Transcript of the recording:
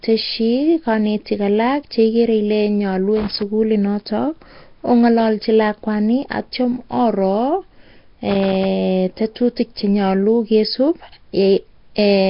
iteshi konetik alak chekigere Ile nyolu eng sukulit noto ongololchi lakwani kotyo Oro tetutik chenyolu kesub